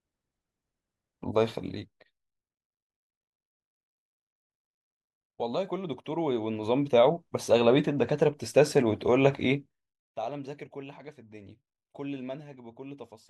الله يخليك والله كل دكتور و- والنظام بتاعه بس أغلبية الدكاترة بتستسهل وتقول لك إيه تعالى مذاكر كل حاجة في الدنيا كل المنهج بكل تفاصيله